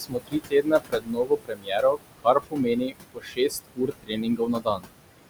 smo tri tedne pred novo premiero, kar pomeni po šest ur treningov na dan.